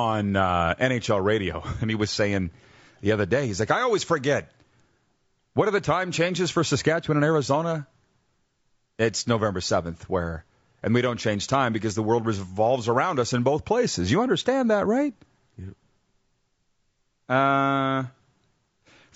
on uh, NHL radio, and he was saying the other day, he's like, I always forget. What are the time changes for Saskatchewan and Arizona? It's November 7th, where, and we don't change time because the world revolves around us in both places. You understand that, right? Uh,